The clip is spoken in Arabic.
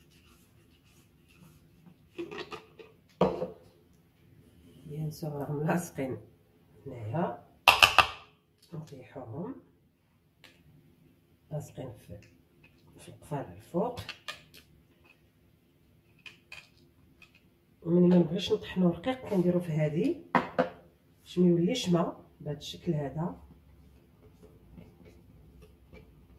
تحسوا راهم لاصقين هنايا نطيحوهم لاصقين في في القفال الفوق ملي ما نبغيش نطحنو رقيق كنديرو في هادي باش ما يوليش ما بهذا الشكل هذا